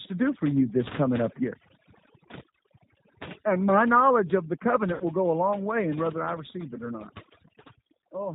to do for you this coming up year. And my knowledge of the covenant will go a long way in whether I receive it or not. Oh,